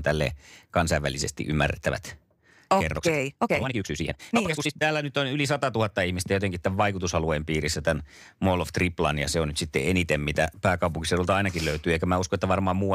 tälle kansainvälisesti ymmärrettävät okay. kerrokset. Okei, okei. Okay. ainakin yksi syy siihen. Niin Kauppakeskus siis, täällä nyt on yli 100 000 ihmistä jotenkin tämän vaikutusalueen piirissä tämän Mall of Triplan ja se on nyt sitten eniten, mitä pääkaupunkiseudulta ainakin löytyy. Eikä mä usko, että varmaan